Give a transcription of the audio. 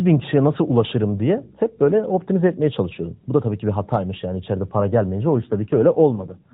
e, bin kişiye nasıl ulaşırım diye hep böyle optimize etmeye çalışıyordum. Bu da tabii ki bir hataymış yani içeride para gelmeyince o iş tabii ki öyle olmadı.